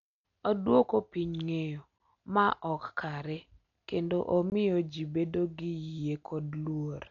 Odwoko piny ng’eyo ma ok kare kendo omiyo ji bedo gi yie kod luor.